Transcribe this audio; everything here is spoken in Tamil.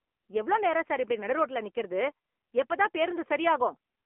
எவ்ளோ நேரம் சார் இப்படி நடு ரோட்ல நிக்கறது. எப்ப தான் பேருந்து சரியாகும்?